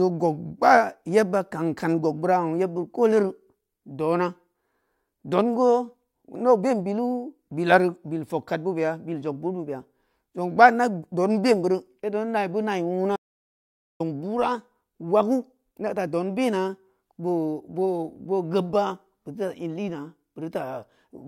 gog gbaa yebba kan kang gogbeura ong koderou dona donboo in dau ben bilu bilari bil fog kad beu beya bil jog guu beu beya jong gbaa ida donbein beuri seito benal beu nai wuu na jong burah waggu ida ta don bena bo bo gbebba beu teuta in lina idita